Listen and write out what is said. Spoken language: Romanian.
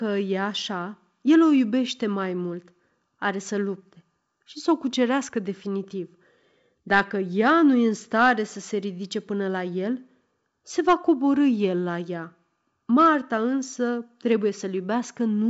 e așa, el o iubește mai mult, are să lupte și să o cucerească definitiv – dacă ea nu e în stare să se ridice până la el, se va coborâ el la ea. Marta însă trebuie să-l iubească